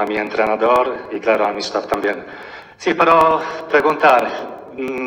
a mi entrenador y claro, a mi staff también. Sí, pero preguntar, mm,